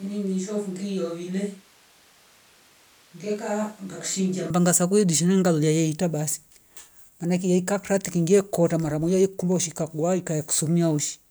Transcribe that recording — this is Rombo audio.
Ini ngishwa fungui iyovile ngeeka ngakushinjia mbanga sakweidi di shingalolie ita basa maana ake yekakra tikingia kora mara moja ikuvo shakukudwai kaekusumia ushi.